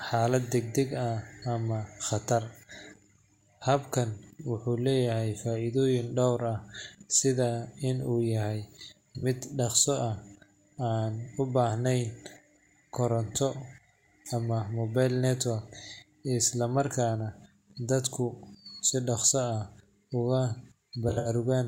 xaalad degdeg ah ama khatar. Habkan wuxuu leeyahay faa’iidooyin dhowr ah sida in uu yahay mid dhaqso ah, aan u baahnayn koronto ama mobile network, isla markaana dadku si dhaqso ah ugu baraarugaan.